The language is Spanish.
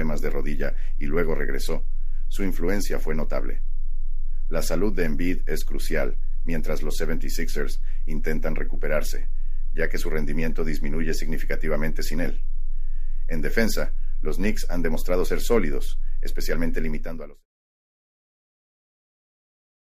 de rodilla y luego regresó, su influencia fue notable. La salud de Embiid es crucial mientras los 76ers intentan recuperarse, ya que su rendimiento disminuye significativamente sin él. En defensa, los Knicks han demostrado ser sólidos, especialmente limitando a los 76ers a solo un 34.3%